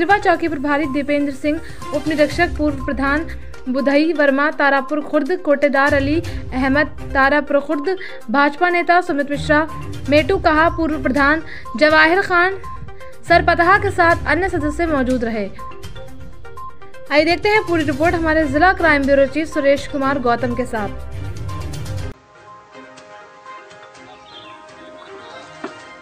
चौकी प्रभारी दीपेंद्र सिंह उप निरीक्षक पूर्व प्रधान बुधई वर्मा तारापुर खुर्द कोटेदार अली अहमद तारापुर खुर्द भाजपा नेता सुमित मिश्रा मेटू कहा पूर्व प्रधान जवाहिर खान सरपतहा के साथ अन्य सदस्य मौजूद रहे आइए देखते हैं पूरी रिपोर्ट हमारे जिला crime bureau chief Suresh Kumar Gautam के साथ